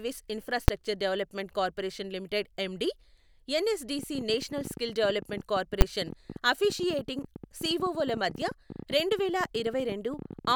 highways infrastructure development corporation limited MD, NSDC national skill development corporation officiating సిఒఒల మధ్య రెండువేల ఇరవై రెండు